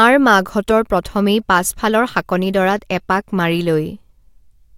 মাৰ মাকহঁতৰ প্ৰথমেই পাছফালৰ শাকনিডৰাত এপাক মাৰি লৈ